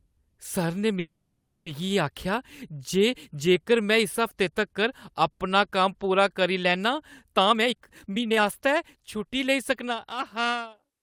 Sir ने मिगी आखेआ जे जेकर में इस हफ्ते तक्कर अपना कम्म पूरा करी लैन्नां तां में इक म्हीने आस्तै छुट्टी लेई सकनां, आहा!